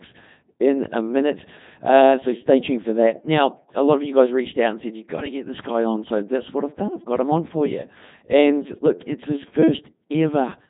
in a minute, uh, so stay tuned for that. Now, a lot of you guys reached out and said, you got to get this guy on, so that's what I've done. I've got him on for you. And look, it's his first ever